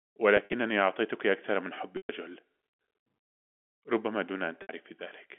ولكنني أعطيتك أكثر من حب رجل ربما دون أن تعرفي ذلك